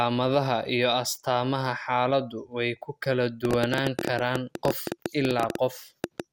Calaamadaha iyo astaamaha xaaladdu way ku kala duwanaan karaan qof ilaa qof.